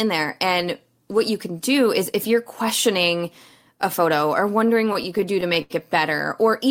there. And what you can do is if you're questioning a photo or wondering what you could do to make it better, or